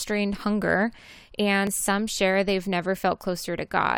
unrestrained hunger, and some share they've never felt closer to God.